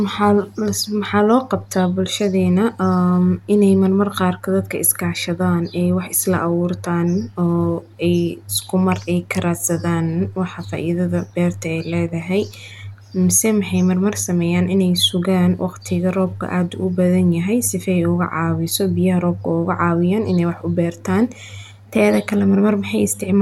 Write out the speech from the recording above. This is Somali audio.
maxa logabta bulshadeena, aa ini marmar qaarkodh dadka iskashadan, wax islaawurtan, oo ay iskumar ay karadsadana waxa faidada ay berta lexaday, mise maxay mar mar sameyan Inay sugaan wagtiga roobka aad ubadanyaxay sifay ugacawiso biya roobka ugacawiyan in wax ubertan, tedhadakle mar mar maxay